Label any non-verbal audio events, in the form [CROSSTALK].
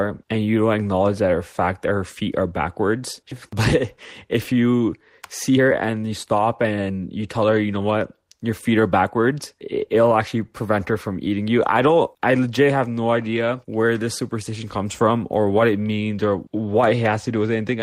and you don't acknowledge that her fact that her feet are backwards. She alive. [LAUGHS] But if you see her and you stop and you tell her, you know what, your feet are backwards, it'll actually prevent her from eating you. I don't, I legit have no idea where this superstition comes from or what it means or what it has to do with anything.